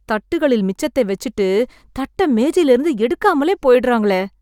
தட்டுகளில் மிச்சத்தை வெச்சுட்டு, தட்ட மேஜையிலிருந்து எடுக்காமலே போயிடறாங்களே...